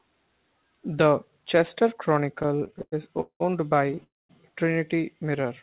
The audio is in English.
The "Chester Chronicle" is owned by Trinity Mirror.